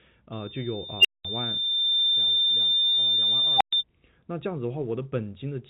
呃，就有啊两、万两两呃两万二嘛。那这样子的话，我的本金的基